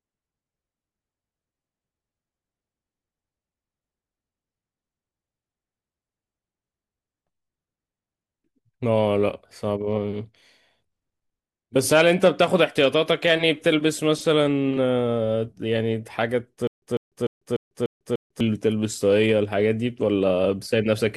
لا لا صعب بس هل انت بتاخد احتياطاتك يعني بتلبس مثلا آه، يعني حاجات بتلبس طاقية الحاجات دي ولا بتساعد نفسك